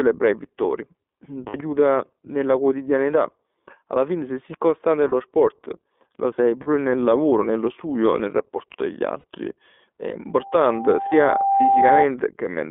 celebrà 'e vittorie. T'aiuta nella quotidianità. Alla fine se si costante nello sport lo sei pure nel lavoro, nello studio e nel rapporto degli altri. È importante sia fisicamente che